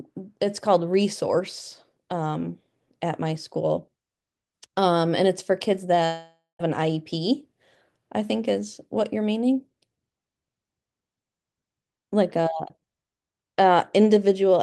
it's called Resource um at my school. Um and it's for kids that an IEP, I think is what you're meaning. Like a uh individual